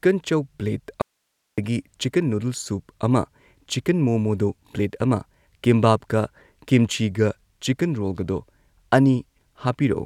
chicken chow plate ꯑꯗꯒꯤ chicken noodle soup ꯑꯃ chicken ꯃꯣꯃꯣꯗꯣ ꯄ꯭ꯂꯦꯠ ꯑꯃ ꯀꯤꯝꯕꯥꯞꯀ ꯀꯤꯝꯆꯤꯒ ꯆꯤꯀꯟ ꯔꯣꯜꯒꯗꯣ ꯑꯅꯤ ꯍꯥꯞꯄꯤꯔꯛꯑꯣ